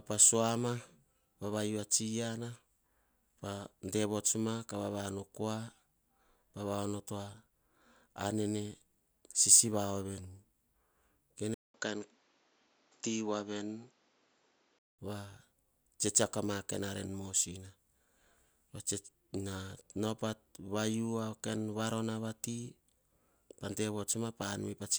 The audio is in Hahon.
pa suama e ruene vaua tsi eana. Ka devuts ka vavan okua, pava onot ar nene sisivaonu. Ene nauo pa vaua varonati. Paevuts ka an mei pa tsi